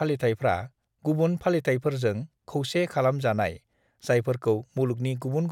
फालिथायफ्रा गुबुन फालिथायफोरजों खौसे खालाम जानाय जायफोरखौ मुलुगनि गुबुन